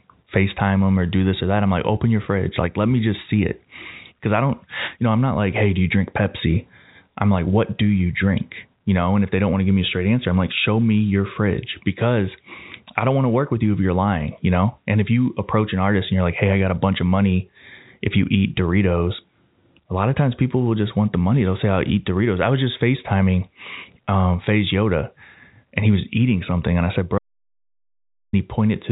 FaceTime them or do this or that. I'm like, open your fridge. Like, let me just see it. Cause I don't, you know, I'm not like, hey, do you drink Pepsi? I'm like, what do you drink? you know, and if they don't want to give me a straight answer, I'm like, show me your fridge because I don't want to work with you if you're lying, you know? And if you approach an artist and you're like, hey, I got a bunch of money if you eat Doritos, a lot of times people will just want the money. They'll say, I'll eat Doritos. I was just FaceTiming um, FaZe Yoda and he was eating something. And I said, Bro, And he pointed to